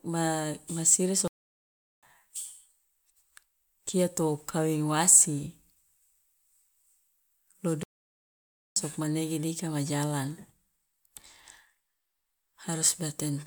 ne ma siri sok kia to kawing wasi, lo sokmanege dika ma jalan harus